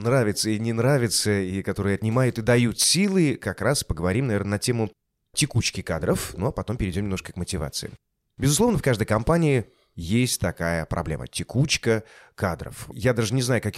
нравятся и не нравятся, и которые отнимают и дают силы, как раз поговорим, наверное, на тему текучки кадров, ну а потом перейдем немножко к мотивации. Безусловно, в каждой компании есть такая проблема. Текучка кадров. Я даже не знаю, как